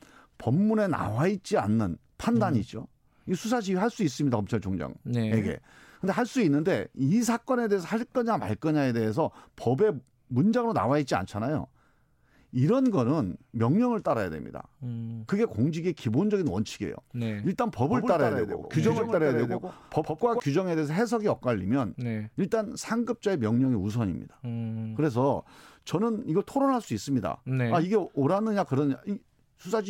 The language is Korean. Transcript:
법문에 나와 있지 않는 판단이죠. 이 수사 지휘할 수 있습니다 검찰총장에게. 네. 근데 할 수 있는데 이 사건에 대해서 할 거냐 말 거냐에 대해서 법에 문장으로 나와 있지 않잖아요. 이런 거는 명령을 따라야 됩니다. 음. 그게 공직의 기본적인 원칙이에요. 네. 일단 법을 따라야 되고 규정을 네. 따라야 되고 법과 규정에 대해서 해석이 엇갈리면 네. 일단 상급자의 명령이 우선입니다. 음. 그래서 저는 이거 토론할 수 있습니다. 네. 아 이게 옳았느냐 그러냐 수사지휘권